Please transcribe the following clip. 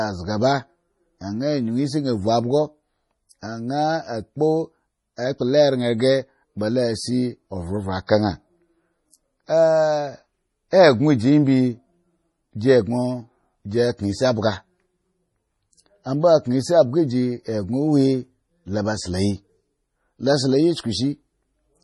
zga ba agan yidin gan vv abso nga a kpo ekpla la ran ghre balosi ovrevre ka on eggon ji mbi ji ejjon jikan isi bga ambo kan isi bgaji uhuhi loba sla ayi la sla ayi chuku ishi